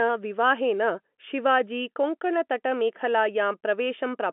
विवाहेन शिवजी कोङ्कणतटमेखलायाम् प्रवेशं